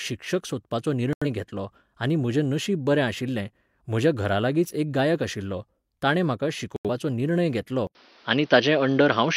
शिक्षक सोदपाचो निर्णय घेतलो आनी म्हजें नशीब बरें आशिल्लें, म्हज्या घरालागींच एक गायक आशिल्लो, ताणें म्हाका शिकोवपाचो निर्णय घेतलो, आनी ताचे अंडर हांव